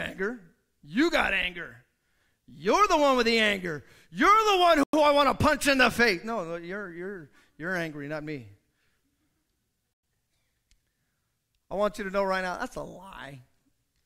anger. You got anger. You're the one with the anger. You're the one who I want to punch in the face. No, you're, you're, you're angry, not me. I want you to know right now that's a lie.